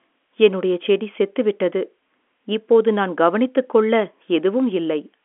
என்னுடைய செடி செத்துவிட்டது, இப்போது நான் கவனித்துக்கொள்ள எதுவும் இல்லை.